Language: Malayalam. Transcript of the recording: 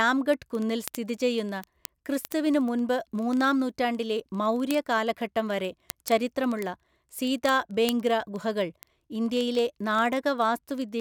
രാംഗഢ് കുന്നിൽ സ്ഥിതിചെയ്യുന്ന ക്രിസ്തുവിനു മുന്‍പ് മൂന്നാം നൂറ്റാണ്ടിലെ മൗര്യ കാലഘട്ടം വരെ ചരിത്രമുള്ള സീതാബേങ്ഗ്ര ഗുഹകൾ ഇന്ത്യയിലെ നാടക വാസ്തുവിദ്യയുടെ